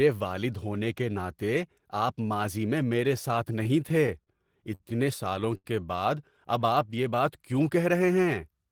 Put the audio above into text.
والد ہونے کے ناطے، آپ ماضی میں میرے ساتھ نہیں تھے۔ اتنے سالوں کے بعد اب آپ یہ بات کیوں کہہ رہے ہیں؟